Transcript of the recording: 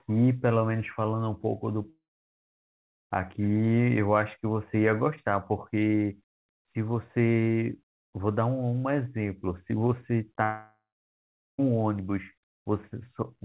pelo menos falando um pouco do aqui eu acho que você ia gostar, porque se você. Vou dar um, um exemplo. Se você está um ônibus, você só,